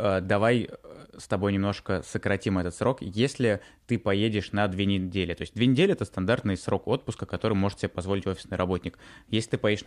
э, давай э, с тобой немножко сократим этот срок, если ты поедешь на две недели. То есть две недели — это стандартный срок отпуска, который может себе позволить офисный работник. Если ты поедешь